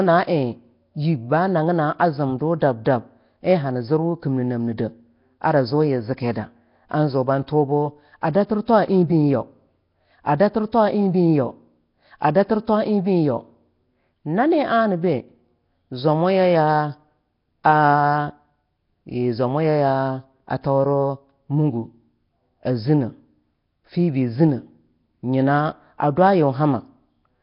na en yibba nagina a zibda dabdab en hani zirwu kimninemde arezudi an zu ban tubu a datir twa enbe inyau a datir twa enbe inyaw a datir twa en be in yau ana be zwamu ya ya zine fibi zine nyina a dwa yun hama